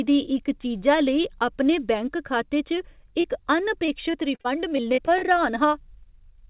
दी इक चीजा लेई अपने बैंक खाते च इक अनअपेक्षत रिफंड मिलने पर र्हान हा।